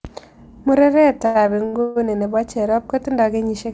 Murereetap inguni ne pocherrop kotindo kenyisiek